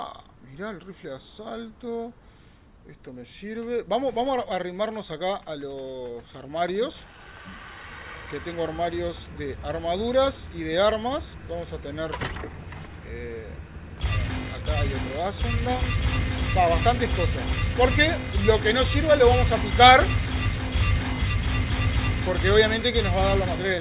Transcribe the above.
Mm, mirá el rifle de asalto. Esto me sirve. Vamos, vamos a arrimarnos acá a los armarios que tengo armarios de armaduras y de armas. Vamos a tener... Eh, acá hay otro asunto Va, bastantes cosas. Porque lo que no sirva lo vamos a picar. Porque obviamente que nos va a dar los materiales.